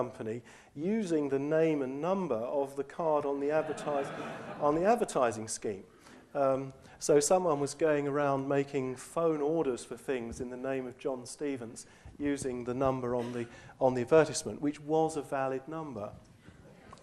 company using the name and number of the card on the, advertis on the advertising scheme. Um, so someone was going around making phone orders for things in the name of John Stevens using the number on the, on the advertisement, which was a valid number.